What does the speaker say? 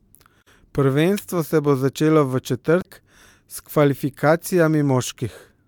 Prvenstvo se bo začelo v četrtek s kvalifikacijami moških.